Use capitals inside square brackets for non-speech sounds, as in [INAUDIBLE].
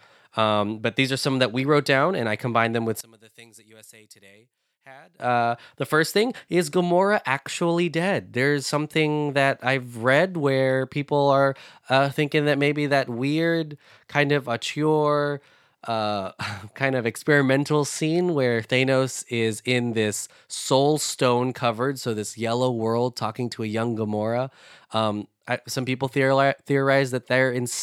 um, but these are some that we wrote down, and I combined them with some of the things that USA Today had. Uh, the first thing is Gamora actually dead? There's something that I've read where people are uh, thinking that maybe that weird kind of a cure uh, [LAUGHS] kind of experimental scene where Thanos is in this soul stone covered, so this yellow world, talking to a young Gamora. Um, I, some people theorize theorize that they're